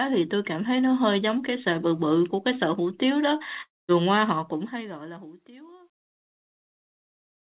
thì tôi cảm thấy nó hơi giống cái sợi bự bự của cái sợi hủ tiếu đó. người Hoa họ cũng hay gọi là hủ tiếu á.